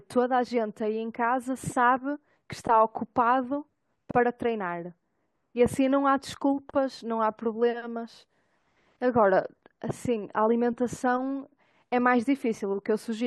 toda a gente aí em casa sabe que está ocupado para treinar. E assim não há desculpas, não há problemas. Agora, assim, a alimentação é mais difícil. O que eu sugiro